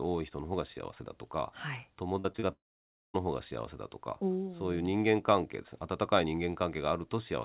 多い人の方が幸せだとか、はい、友達がの方が幸せだとかそういう人間関係です温かい人間関係があると幸